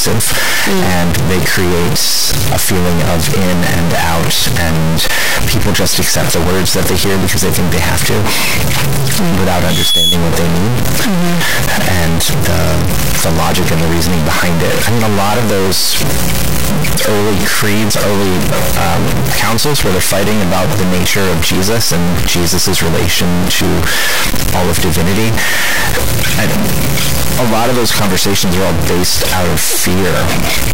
mm. and they create a feeling of in and out, and people just accept the words that they hear because they think they have to, right. without understanding what they mean, mm-hmm. and the the logic and the reasoning behind it. I mean, a lot of those early creeds, early um, councils where they're fighting about the nature of Jesus and Jesus's relation to all of divinity. I, a lot of those conversations are all based out of fear.